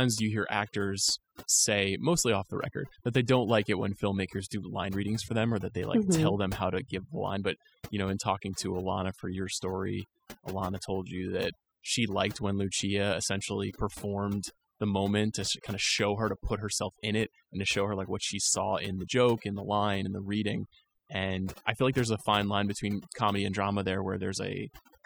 times you hear actors say, mostly off the record, that they don't like it when filmmakers do line readings for them or that they like mm-hmm. tell them how to give the line. But, you know, in talking to Ilana for your story, Ilana told you that she liked when Lucia essentially performed the moment to kind of show her to put herself in it and to show her like what she saw in the joke, in the line, in the reading. And I feel like there's a fine line between comedy and drama there where there's a